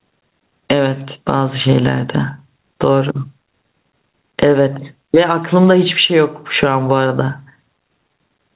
Evet, bazı şeylerde. Doğru. Evet. Ve aklımda hiçbir şey yok şu an bu arada.